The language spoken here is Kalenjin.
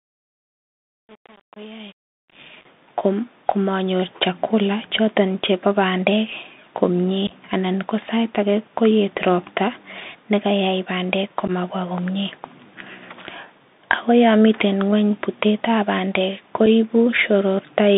nemamiten bek niton ko manyor chakula konoton koyae anan ko sait age koyaet robta ih nekiayai bandek komabwa komie Ako Yoon miten ng'uany butet tab bandek koibu shorota